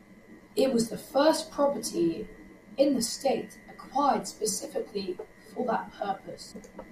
It was the first property in the state acquired specifically for that purpose.